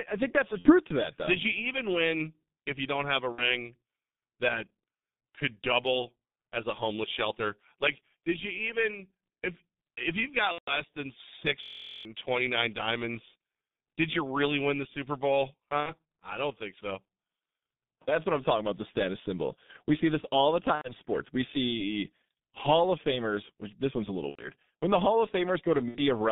I, think that's the truth to that, though. Did you even win if you don't have a ring that could double as a homeless shelter? Like, did you even if if you've got less than 629 diamonds, did you really win the Super Bowl? Huh? I don't think so. That's what I'm talking about the status symbol. We see this all the time sports. We see Hall of Famers, which this one's a little weird. When the Hall of Famers go to Media Row